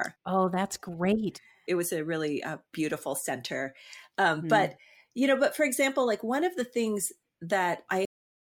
Oh, that's great. It was a really uh, beautiful center. Um, mm But, you know, but for example, like one of the things that I